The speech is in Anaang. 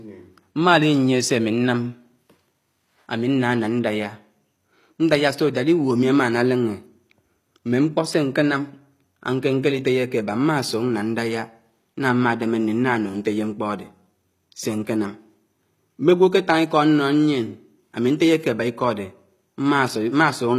Mmáliyiéné sé ámì nnám, ámì náná ñdáyá so dát íwuò ámì ámáná áléné. Mmé mkpó sé áñkénàm áñké añkéùteye ké ábá mmá ñsùùg nna ñdáyá náhá mma démé ñli nà ñná nuñ ntéyé mkpó ádé sé ñkenám. Mé ágwò áké táñ. Íkó ǎnnó ñyién. ámí ñtéyéké ábá íkó áde mmá siák